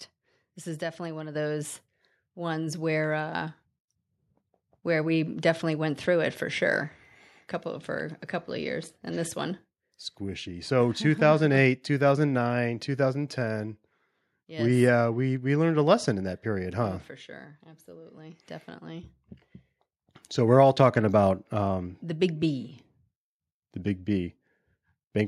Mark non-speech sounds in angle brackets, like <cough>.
This is definitely one of those ones where uh, where we definitely went through it for sure, a couple for a couple of years, and this one squishy. So 2008, <laughs> 2009, 2010. Yes. We uh, we we learned a lesson in that period, huh? Oh, for sure, absolutely, definitely. So we're all talking about um, the big B. The big B.